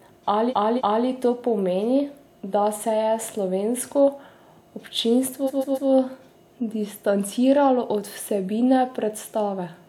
Ali to pomeni, da se je slovensko občinstvo distanciralo od vsebine predstave?